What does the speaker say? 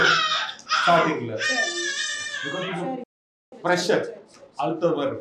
ஸ்டார்டிங்கில் ப்ரெஷர் அழுத்த மாதிரி